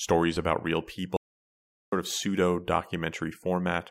stories about real people sort of pseudo documentary format,